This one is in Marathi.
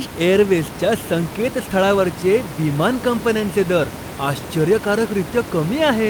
एअरवेजच्या संकेतस्थळावरचे विमान कंपन्यांचे दर आश्चर्यकारकरीत्या कमी आहेत.